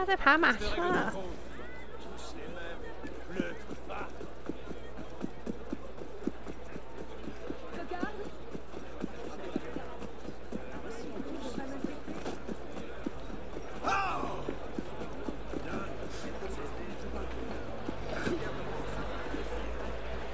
再爬马车。